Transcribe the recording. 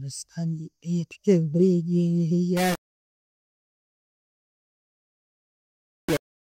Ne sitaani